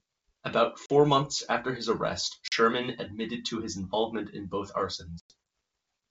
About four months after his arrest Sherman admitted to his involvement in both arsons.